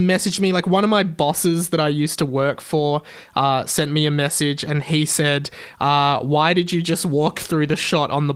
messaged me. Like one of my bosses that I used to work for uh, sent me a message, and he said, uh, "Why did you just walk through the shot on the